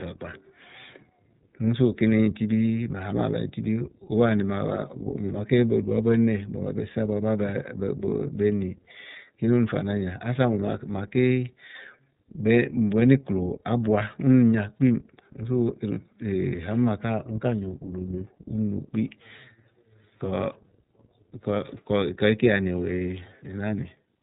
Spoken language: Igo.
ìfàkpá úni súù kinì ìí nyitíbíí úni nyì tíbí. Úwàanì màa màa mò màaké bòo ɖù ábua ínɛ̀ be nì kíni únì fana nyà. Úni màakè bèe ni klò ábua kínì ìí nya kpíìm. Úni sú hàámà kínì ká nyòo ulu luulu úni no kpi kɔ, kɔ kɔ íkeanì wèe, nì náàni.